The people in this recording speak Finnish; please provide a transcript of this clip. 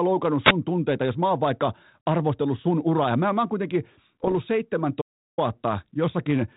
loukannut sun tunteita, jos mä oon vaikka arvostellut sun uraa. Ja mä, mä oon kuitenkin ollut 17 vuotta jossakin